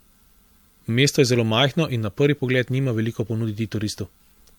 Mesto je zelo majhno in na prvi pogled nima veliko ponuditi turistu.